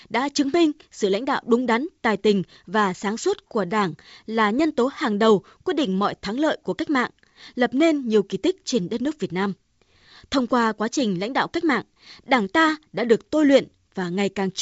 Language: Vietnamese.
đã chứng minh sự lãnh đạo đúng đắn, tài tình và sáng suốt của Đảng là nhân tố hàng đầu quyết định mọi thắng lợi của cách mạng, lập nên nhiều kỳ tích trên đất nước Việt Nam. Thông qua quá trình lãnh đạo cách mạng, Đảng ta đã được tôi luyện và ngày càng